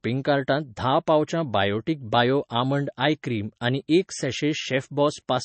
कार्टांत धा पाउचां Biotique bio almond eye cream आनी एक सैशे शेफबॉस